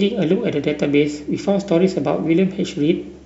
a look at the database we found stories about William H Read